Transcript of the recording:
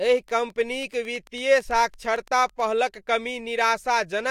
एहि कम्पनीक वित्तीय साक्षरता पहलक कमी निराशाजनक